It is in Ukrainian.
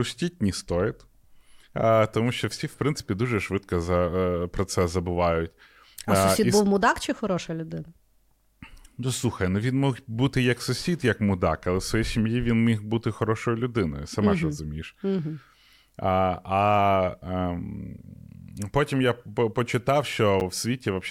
грустіть, не стоїть, а, тому що всі, в принципі, дуже швидко за, е, про це забувають. А е, сусід і... був мудак чи хороша людина? Ну, слухай, ну він мог бути як сусід, як мудак, але в своїй сім'ї він міг бути хорошою людиною, сама ж розумієш. А, а, а ем, Потім я почитав, що в світі взагалі